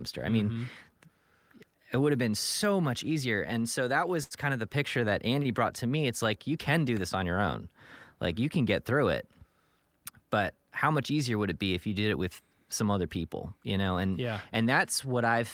dumpster, I mean, mm-hmm. it would have been so much easier. And so that was kind of the picture that Andy brought to me. It's like, you can do this on your own, like, you can get through it. But how much easier would it be if you did it with some other people, you know? And, yeah. and that's what I've